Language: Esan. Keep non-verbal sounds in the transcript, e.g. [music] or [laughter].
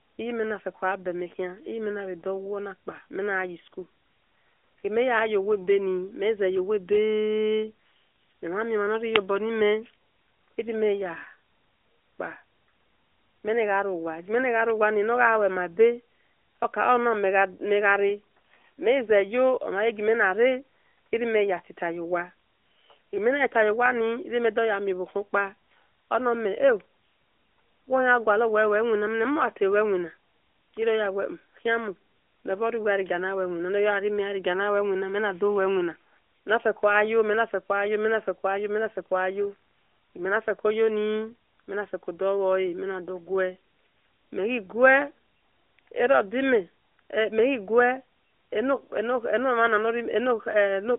iyeme na feko gha be makian mena gha yi school, egime nagka yowebeni [hesitation] mhemhan miomha no riyobon mhen irime ghi yakpa menagha rowa, megizeyo menatita yowa inimena mi obho lahan ukpokpa oname una ogua lor nowe lue iwina mena naee imiome memafelao gha i oue iwina egoma mafeko luole nimena dho guel, me ghi gue erodime, enokpia na